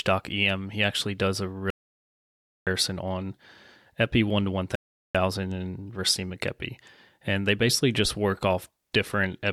DitchDoc EM. He actually does a really comparison on Epi 1 to 1000 and racemic Epi. And they basically just work off different